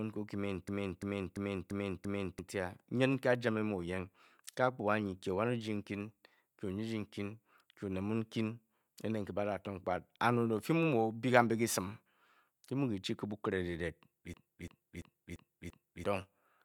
nyin a-ja me me oyon ke akpuga anyi kye onyi eji nkyi kye wan eji nkyin kye onet mun nkyi onet ofi mu odako adatong